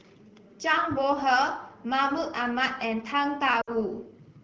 Zhang Bohe Mahmud Ahmad and Tang Da Wu